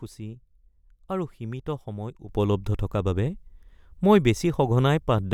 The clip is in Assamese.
আৰু সীমিত সময় উপলব্ধ থকা বাবে, মই বেছি সঘনাই পাঠদান